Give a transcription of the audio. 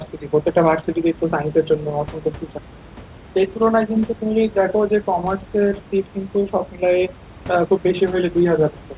varsity প্রত্যেকটা ভার্সিটিতে তো সায়েন্সের জন্য অসংখ্য সিট আছে সেই তুলনায় কিন্তু তুমি যদি দেখো যে কমার্সের সিট কিন্তু সব মিলাই খুব বেশি হলে দুই হাজার মতো